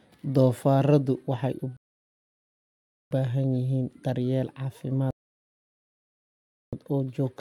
Doofaarradu waxay u baahan yihiin daryeel caafimaad oo joogto